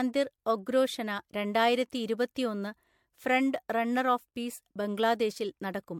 ഷാന്തിർ ഒഗ്രോഷെന രണ്ടായിരത്തിഇരുപത്തിഒന്ന് front runner of peace ബംഗ്ലാദേശിൽ നടക്കും.